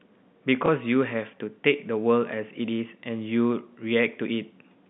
because you have to take the world as it is and you react to it